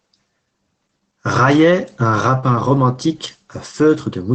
Raillait un rapin romantique à feutre de